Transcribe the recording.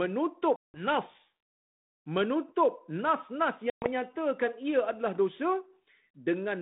menutup nas menutup nas-nas menyatakan ia adalah dosa dengan